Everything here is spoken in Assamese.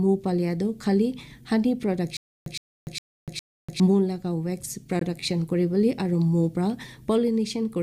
মৌ পালিয়াদ খালী হানি প্ৰডাকশ্যন মৌ লগা ৱেক্স প্ৰডাকশ্যন ৰিডাকশ্যন কৰি আৰু মৌৰ পৰা পলিনেশ্যন